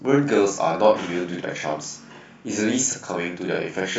girls are not immune to their charms easily succumbing to their infectious